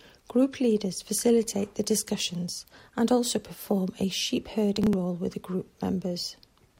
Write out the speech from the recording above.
Group Leaders facilitate the discussions, and also perform a shepherding role with group members.